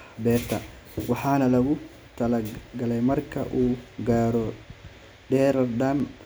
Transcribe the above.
beerta, waxaana lagu tallaalaa marka uu gaaro dherer dhan